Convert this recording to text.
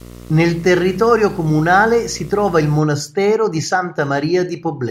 Nel territorio comunale si trova il Monastero di Santa Maria di Poblet.